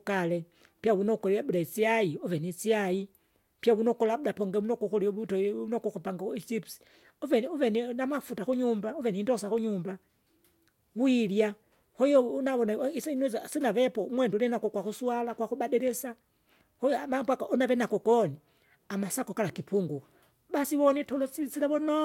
nuvugale, pyo wunukwe labda isyai, uve nisyai, pya wunuku labda pungi mnoko ukuryu uwito iu unoko ukupangui ichipsi, uveni uvenie namafuta kunyumba uve nindosa kunyumba. Wirya, kwahiyo unawune we isyinu isya sinavepo umwenda ulinako ukwakuswala gwakubadilisa, kwahiyo amambo aga unave nakukoni, amasako gala gipunguka, basi vonitolosi sisila